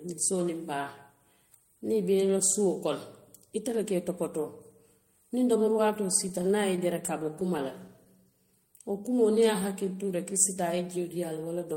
ninsoo niŋ baa, niŋ i be i la suo kono, ite le ka i topoto, niŋ domori waatoo siita, niŋ a ye je rek, a be kuma la le wo kumoo niŋ i ye a hakiltuu rek i si taa i ye jio dii a la walla